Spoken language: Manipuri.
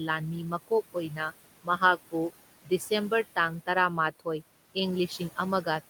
ꯂꯥꯟꯃꯤ ꯃꯀꯣꯛ ꯑꯣꯏꯅ ꯃꯍꯥꯛꯄꯨ ꯗꯤꯁꯦꯝꯕꯔ ꯇꯥꯡ ꯇꯔꯥꯃꯥꯊꯣꯢ, ꯢꯪ ꯂꯤꯁꯤꯡ ꯑꯃꯒ